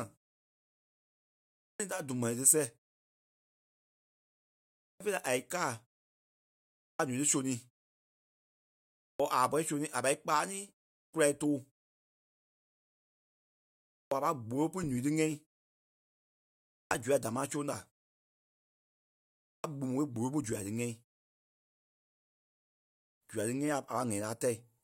ni ta tûŋ mɛni tí seh. Kpɛɛ fêi la a í káa pai nuu tí sônii or a pa pɔri í sônii a kpàanii kula í tóo. Or a pâi gbûwɔ pui nuu díŋɛi. Pe a zua támaa soŋ la. Agbumu e gbûwo pú zua tí ŋɛ́i. Zua tí ŋɛ́i a- a ŋ̀ɛ́i la tɛ̀i